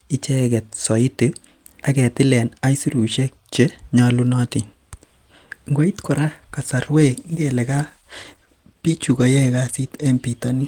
chechang' soiti aketilen aisurusyek chenyolunotin.